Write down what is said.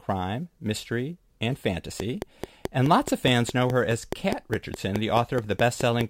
crime, mystery, and fantasy. And lots of fans know her as Kat Richardson, the author of the best selling